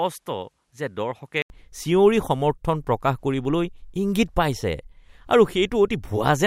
স্পষ্ট যে দৰ্শকে চিঞৰি সমৰ্থন প্ৰকাশ কৰিবলৈ ইংগিত পাইছে আৰু সেইটো অতি ভুৱা